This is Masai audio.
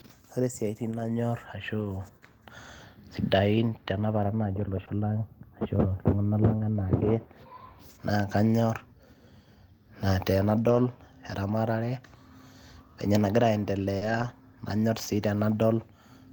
ore isiaitin nanyorr ashu sidain tenaparan naaji olosho lang' ashu iltung'anak lang' enaake naa kanyorr naa tenadol eramatare venye enagira aendelea anyorr sii tenadol